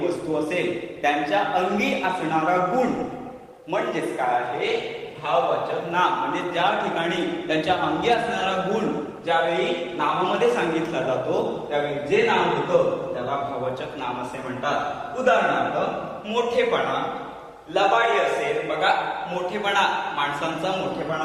वस्तू असेल त्यांच्या अंगी असणारा गुण म्हणजेच काय आहे भाववाचक नाम म्हणजे ज्या ठिकाणी त्यांच्या अंगी असणारा गुण ज्यावेळी नामामध्ये सांगितला जातो त्यावेळी जे नाम होतं त्याला भाववाचक नाम असे म्हणतात उदाहरणार्थ मोठेपणा लबाडी असेल बघा मोठेपणा माणसांचा मोठेपणा